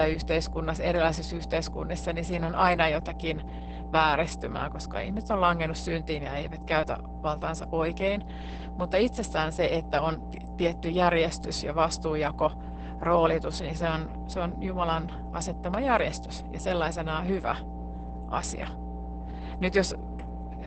ja yhteiskunnassa, erilaisissa yhteiskunnissa, niin siinä on aina jotakin vääristymää, koska ihmiset on langennut syntiin ja eivät käytä valtaansa oikein. Mutta itsessään se, että on tietty järjestys ja vastuujako – roolitus, niin se on, se on Jumalan asettama järjestys ja sellaisena hyvä asia. Nyt jos